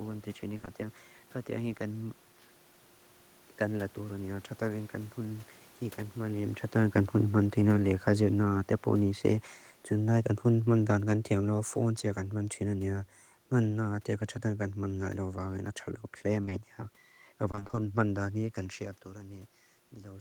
uvan te chani khatia. Khatia hi kan, kanla duran ia. Tata kanthman, hi kanthman iam, tata kanthman man teina le. Khazi na tepo ni se, tunlai kanthman man dan kanthiam lawa. Fón tse kanthman tunan ia. Man na teka tata kanthman lau wawin. A tsa loku plea main ia. A van hún man dan ia, kanthshia duran ia.